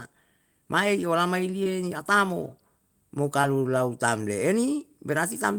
mae yoalama mai niyeno atamo, mo kalu lau tamle eni berarti tam